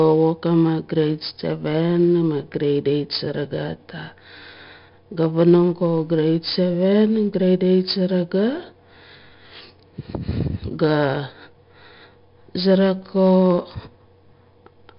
wokim a grade seven maah grade eight saraga ataah. Ga vanong ko grade seven mah grade eight saraga ga suruk